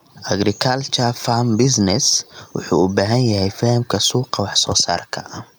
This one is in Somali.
Agriculture Farm Business wuxuu u baahan yahay fahamka suuqa wax soo saarka.